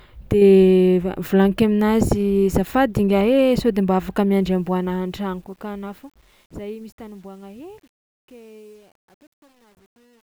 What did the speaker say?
de va- volaniky aminazy: zafady ngiahy e, sao de mba afaka miandry amboanahy an-tragnoko aka anà fa za io misy tany omboagna hely ke apetrako aminazy ake hoe